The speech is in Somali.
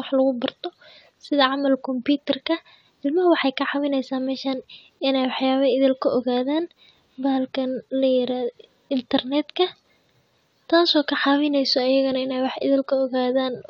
wax lagubarto sitha camal computarka ,ilmaha wxa ka cawineysa meshan inay wax yawa I dil kaogadan bahalkan layirada internetka, tas o kacawineysa ayaganah inay wax kaogadan